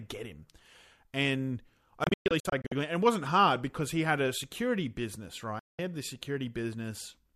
get him? And I immediately started Googling. And it wasn't hard because he had a security business, right? he had this security business